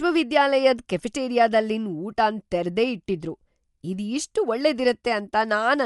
ವಿಶ್ವವಿದ್ಯಾಲಯದ್ ಕೆಫೆಟೇರಿಯಾದಲ್ಲಿನ್ ಉಟಾನ್ ತೆರ್ದೆ ಇಟ್ಟಿದ್ರು. ಇದ್ ಇಷ್ಟ್ ಒಳ್ಳೆದಿರುತ್ತೆ ಅಂತ ನಾನ್